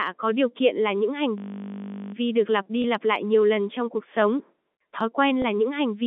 có điều kiện là những hành vi được lặp đi lặp lại nhiều lần trong cuộc sống. Thói quen là những hành vi